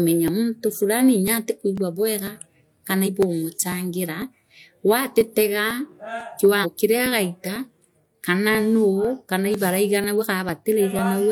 muntu Fulani nyaatikwigua bwega kana ibumuchangira wee atitegaa kiwango kiria agaita kana inuu kana ibaraiganagua kana batiraiganagua